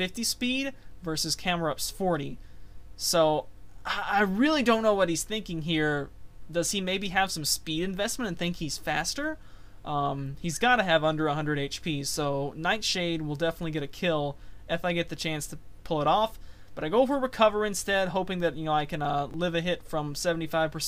50 speed versus Camerupt's 40. So I really don't know what he's thinking here. Does he maybe have some speed investment and think he's faster? Um, he's got to have under 100 HP, so Nightshade will definitely get a kill if I get the chance to pull it off. But I go for Recover instead, hoping that you know I can uh, live a hit from 75%